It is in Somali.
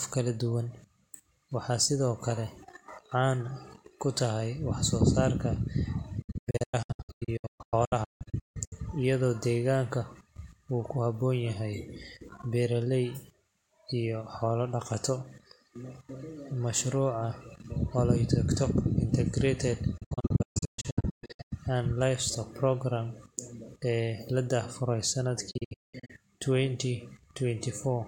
kala duwan. Waxay sidoo kale caan ku tahay wax soo saarka beeraha iyo xoolaha, iyadoo deegaanka uu ku habboon yahay beeraleyda iyo xoolo-dhaqatada. Mashruuca Oloitoktok Integrated Conservation and Livelihood Programme ee la daahfuray sanadkii twenty twenty-four